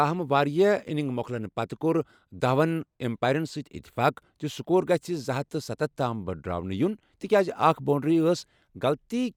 تاہم واریاہ اِنِنگ موٚکلنہٕ پتہٕ کوٚر دہون ایمپایرن سٕتۍ اتفاق زِ سکور گژھہِ زٕ ہتھ تہٕ ستتھ تام بٕڈراونہٕ یُن ،تِکیازِاکھ بونڈری ٲس غلطی